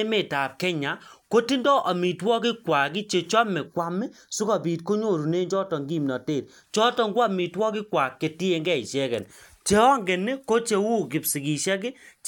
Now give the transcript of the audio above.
emet ab kenya kotindo amitwokik kwak ii chechome kwam ii koam sikopit konyorunen choton kimnotet choton koamitwokik kwak chetiengee icheket cheongen ko cheu kipsishek ii